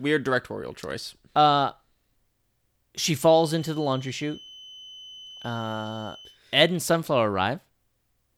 weird directorial choice. Uh, she falls into the laundry chute. Uh, Ed and Sunflower arrive,